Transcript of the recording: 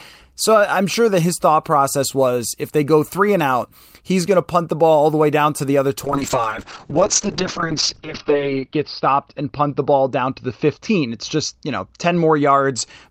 So I'm sure that his thought process was if they go three and out, He's going to punt the ball all the way down to the other 25. What's the difference if they get stopped and punt the ball down to the 15? It's just, you know, 10 more yards.